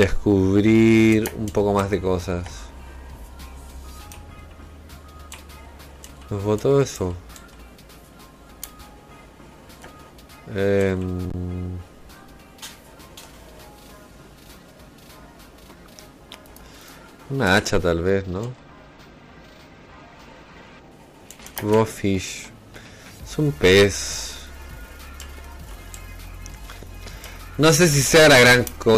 descubrir un poco más de cosas. Nos botó eso. Em, una hacha tal vez, ¿no? fish, Es un pez. No sé si sea la gran cosa,